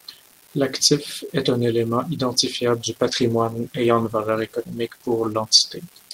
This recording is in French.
L'actif est un élément identifiable du patrimoine ayant une valeur économique pour l'entité.